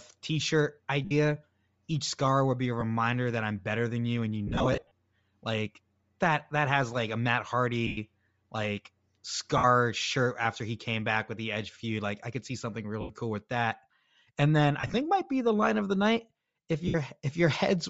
t-shirt idea. Each scar would be a reminder that I'm better than you and you know it. Like that that has like a Matt Hardy like Scar shirt after he came back with the Edge feud. Like I could see something really cool with that. And then I think might be the line of the night. If your if your heads